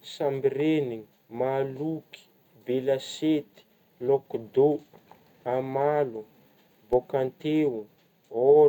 sambirenigny ,mahaloky, belasiety, lôkodô, amalo, bôkanteo,